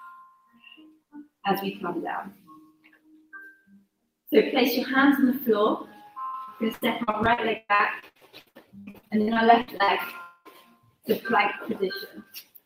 as we come down. So place your hands on the floor. We're going to step our right leg back and then our left leg to plank position.